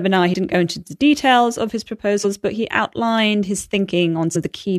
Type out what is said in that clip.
webinar, he didn't go into the details of his proposals, but he outlined his thinking on of the key